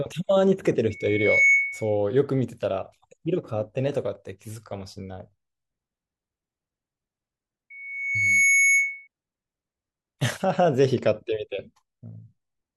もたまにつけてる人いるよ。そう、よく見てたら、色変わってねとかって気づくかもしれない。うん、ぜひ買ってみて。うん、